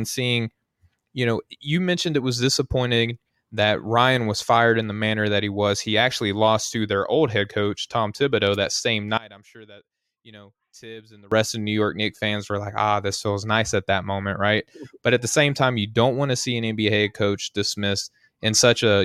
seeing, you know, you mentioned it was disappointing that Ryan was fired in the manner that he was. He actually lost to their old head coach, Tom Thibodeau, that same night. I'm sure that, you know, Thibs and the rest of New York Knicks fans were like, ah, this feels nice at that moment, right? But at the same time, you don't want to see an NBA head coach dismissed in such a